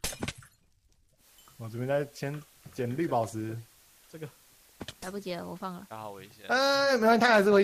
我这边在先捡绿宝石，这个来不及了，我放了。好危险！哎，没关系，他还是危